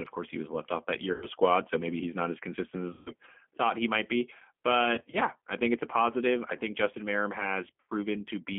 of course, he was left off that Euro squad, so maybe he's not as consistent as thought he might be. But yeah, I think it's a positive. I think Justin Meram has proven to